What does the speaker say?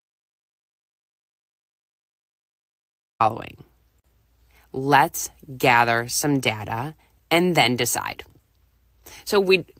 following. Let's gather some data and then decide. So we